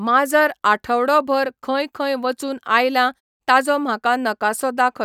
माजर आठवडोभर खंय खंय वचून आयलां ताजो म्हाका नकासो दाखय